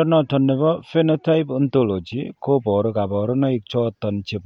noton nebo Phenotype Ontology koboru kabarunaik choton chebo